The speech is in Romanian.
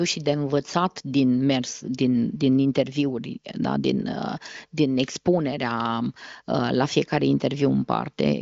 și de învățat din mers, din, din interviuri, da? din, uh, din expunerea uh, la fiecare interviu în parte.